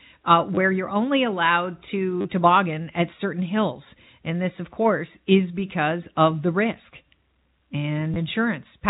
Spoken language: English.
uh, where you're only allowed to toboggan at certain hills. And this, of course, is because of the risk and insurance.